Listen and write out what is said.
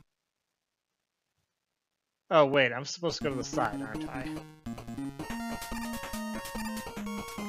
Oh wait, I'm supposed to go to the side, aren't I?